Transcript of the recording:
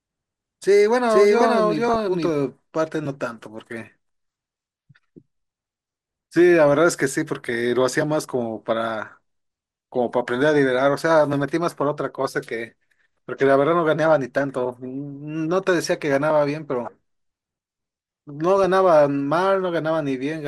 sí, bueno, yo en mi punto de parte no tanto, porque sí, la verdad es que sí, porque lo hacía más como para, como para aprender a liderar, o sea, me metí más por otra cosa que, porque la verdad no ganaba ni tanto, Mm, no te decía que ganaba bien, pero no ganaba mal, no ganaba ni bien,